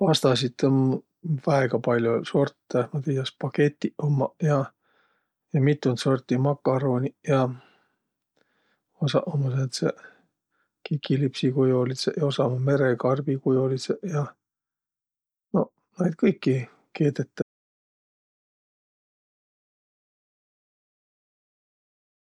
Pastasit um väega pall'o sortõ. Ma tiiä, spagetiq ummaq ja, ja mitund sorti makarooniq ja. Osaq ummaq sääntseq kikilipsikujolidsõq ja osaq ummaq merekarbikujolidsõq ja. No naid kõiki keedetäs